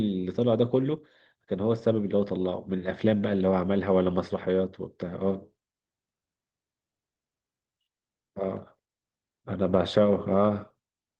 اللي طلع ده كله كان هو السبب اللي هو طلعه من الافلام بقى اللي هو عملها ولا مسرحيات وبتاع اه اه انا بعشقه اه